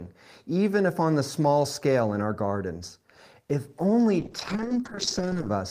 even if on the small scale in our gardens. If only 10% of us